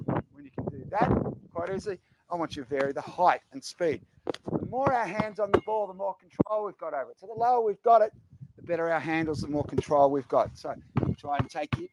When you can do that quite easily, I want you to vary the height and speed. The more our hands on the ball, the more control we've got over it. So the lower we've got it, the better our handles, the more control we've got. So try and take it